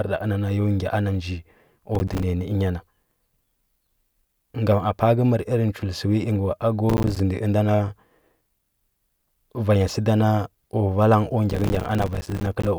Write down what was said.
nda ana əna yo gya ana nji aku dunəya nə ənya nan gam mapa ka mər irin chul səviənga wa ako zəndə dnda vanya səda na kwa vada sə da kəla